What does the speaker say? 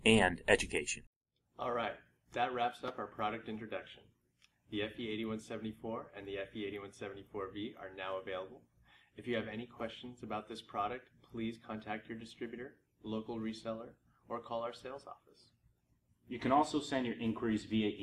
and education. All right, that wraps up our product introduction. The FE8174 and the FE8174V are now available. If you have any questions about this product, please contact your distributor, local reseller, or call our sales office. You can also send your inquiries via